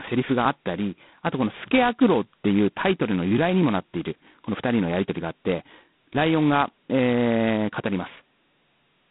セリフがあったり、あとこのスケアクローっていうタイトルの由来にもなっている、この二人のやりとりがあって、ライオンが、えー、語ります。